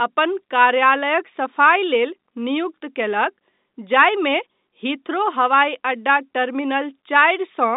अपन कार्यालयक सफाई लेल नियुक्त कयलक जाहिमे हीथ्रो हवाई अड्डा टर्मिनल चारि सँ